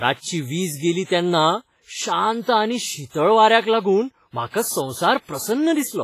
रातची वीज गेली तेन्ना शांत आनी शीतळ वाऱ्याक लागून म्हाका संवसार प्रसन्न दिसलो.